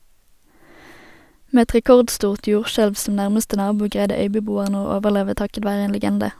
Med et rekordstort jordskjelv som nærmeste nabo, greide øybeboerne å overleve takket være en legende.